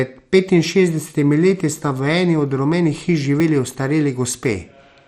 petinšestdesetimi leti sta v eni od rumenih hiš živeli ostareli gospe.